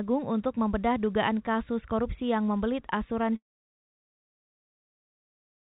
Agung untuk membedah dugaan kasus korupsi yang membelit asuransi KPK Firly